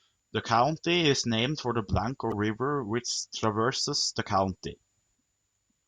The county is named for the Blanco River which traverses the county.